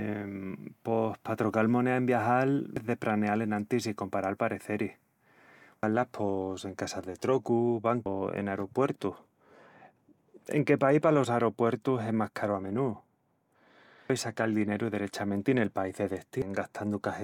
Eee... pos pa trocal monea en viajal, es de praneal enantis i comparal pareceris. trocá-las pos en casas de trocu, bancus o en aropuertus, enque paí palos aropuertus es más caru a menúu. pueis sacal dineru derechamenti nel país de destinu en gastandu caxerus